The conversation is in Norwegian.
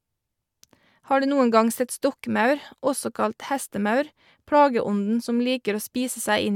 Har du noen gang sett stokkmaur , også kalt hestemaur , plageånden som liker å spise seg inn